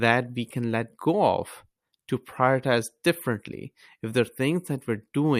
that we can let go of to prioritize differently. If there are things that we're doing